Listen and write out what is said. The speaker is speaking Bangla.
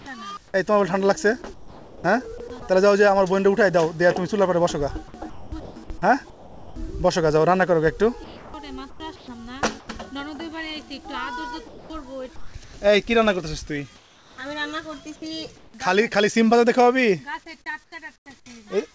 এই তোমার ঠান্ডা লাগছে হ্যাঁ তাহলে যাও যে আমার বোনটা উঠাই দাও দেয়া তুমি চুলার পরে বসো গা হ্যাঁ বসো গা যাও রান্না করো একটু এই কি রান্না করতেছিস তুই আমি রান্না করতেছি খালি খালি সিম ভাজা দেখাবি টাটকা টাটকা সিম